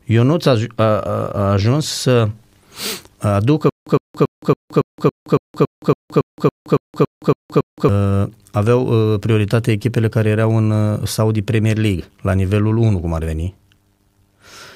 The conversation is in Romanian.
Ionuț a, a, a ajuns să aducă aveau uh, prioritate echipele care erau în uh, Saudi Premier League, la nivelul 1, cum ar veni,